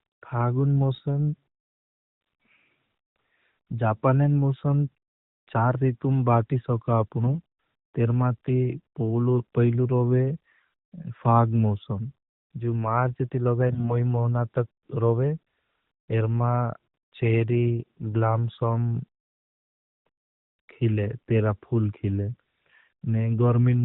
फागुन मौसम, जापनेन मौसम चार रितुम बाटी सका अपनों, तेरमा ते पहलू रोवे फाग मौसम। जू मार्च ती लगाएन मैं मौना तक रोवे, एरमा चेरी, ब्लामसम खिले, तेरा फूल खिले। गर्मीन